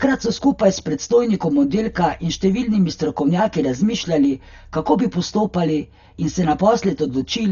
takrat so skupaj s predstojnikom oddelka in številnimi strokovnjaki razmišljali, kako bi postopali in se naposled odločili,